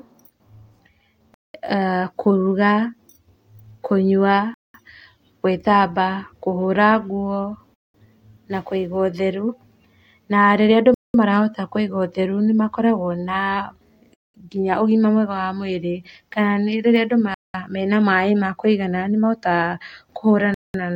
kũruga, kũnyua, gwĩthamba, kũhũra nguo na kũiga ũtheru na rĩrĩa andũ marahota kũiga ũtheru nĩ makoragwo na nginya ũgima mwega wa mwĩrĩ kana nĩ rĩrĩa andũ makoragwo na maĩ makũigana nĩ mahotaga kũhũrana